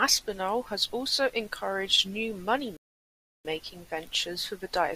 Aspinall has also encouraged new money-making ventures for the